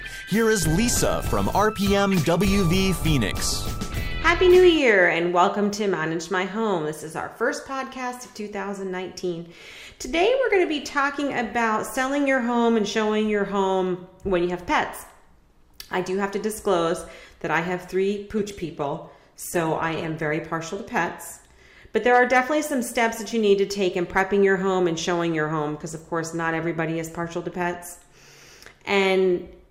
here is Lisa from RPM WV Phoenix. Happy New Year and welcome to Manage My Home. This is our first podcast of 2019. Today we're going to be talking about selling your home and showing your home when you have pets. I do have to disclose that I have three pooch people, so I am very partial to pets. But there are definitely some steps that you need to take in prepping your home and showing your home because, of course, not everybody is partial to pets. And